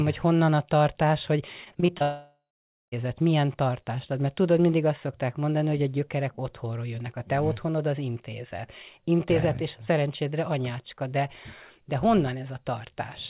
mindig. hogy honnan a tartás, hogy mit ad intézet, milyen tartást ad. Mert tudod, mindig azt szokták mondani, hogy a gyökerek otthonról jönnek. A te mm. otthonod az intézet. Intézet Persze. és szerencsédre anyácska, de, de honnan ez a tartás?